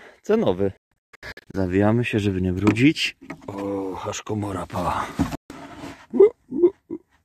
cenowy. Zawijamy się, żeby nie brudzić. O, aż komora pała